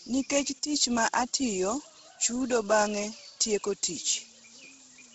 Nikech tich ma atiyo, chudo bang’ tieko tich.